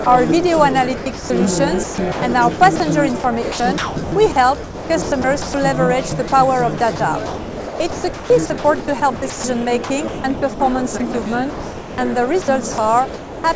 our video analytics solutions and our passenger information, we help customers to leverage the power of data. It's a key support to help decision making and performance improvement, and the results are